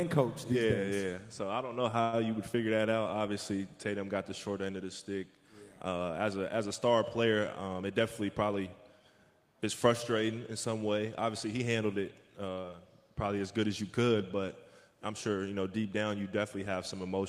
and coach. These yeah, days. yeah. So I don't know how you would figure that out. Obviously, Tatum got the short end of the stick. Yeah. Uh, as a as a star player, um, it definitely probably is frustrating in some way. Obviously, he handled it uh, probably as good as you could, but I'm sure you know deep down you definitely have some emotions